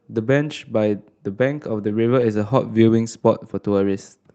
the bench by the bank of the river is a hot viewing spot for tourists